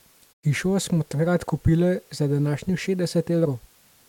Hišo smo takrat kupile za današnjih šestdeset evrov.